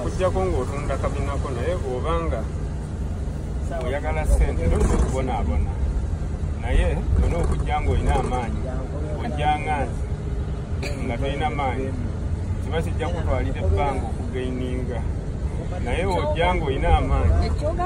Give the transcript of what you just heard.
okujjako ngaotunda kabinako naye obanga oyagala sente nonna okubonaabona naye nona okujja nga olina amaanyi ojjanga nti nga tolina maanyi kiba kijja kutwalira ebbanga okugaininga naye ojja nga olina amaanyi